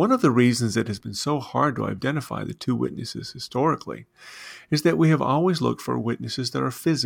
One of the reasons it has been so hard to identify the two witnesses historically is that we have always looked for witnesses that are physically